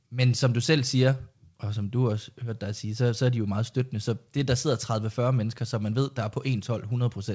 men som du selv siger, og som du også hørte dig sige, så, så er de jo meget støttende. Så det, der sidder 30-40 mennesker, som man ved, der er på 1 12 100 det